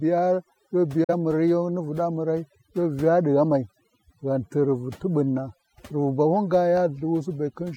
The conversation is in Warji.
saiya biya murai, yu nuruɗa ca marai, yu Vya ɗi ghamai a ghati ru vu tuɓunna. Ruru bahyun gaya U’mmusibe khin